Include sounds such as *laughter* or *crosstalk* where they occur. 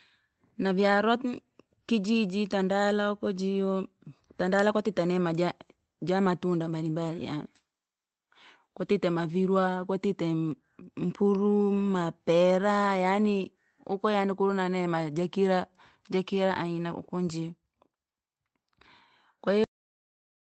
Navyarwaku kujiji tandala ukjiyo, tandala kwatete neema ja- jamatunda mbalimbali, *unintelligible* kwatite mavirwa, kwatite mpuru, mapera, yaani uko yaani kuri naneema jakira jakira aina uko njiyo. Kwahiyo,